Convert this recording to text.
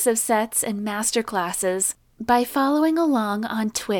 sets and masterclasses by following along on